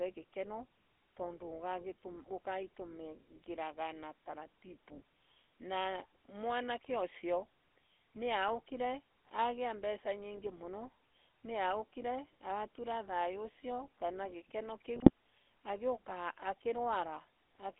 gikeno tondu ugaitumira na taratibu, na mwanake usio niaukire agia mbesha mingi muno niaukire atura thayo ucio kama gikeno kiu niwaokire